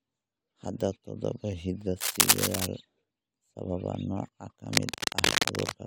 Hadda, todoba hiddo-sideyaal sababa nooc ka mid ah cudurka